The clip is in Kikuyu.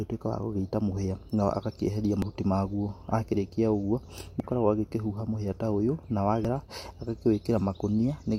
ũgagĩtuĩka wagũgĩita mũhĩa na agakĩeheria mahuti magũo, akĩrĩkia ũgũo nĩ agĩkoragwo akĩhuha mũhĩa ta ũyũ na wagĩthera agakĩwĩkĩra makũnia